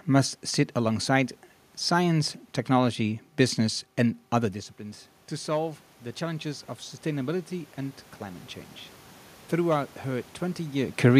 must sit alongside science, technology, business, and other disciplines to solve the challenges of sustainability and climate change. Throughout her 20 year career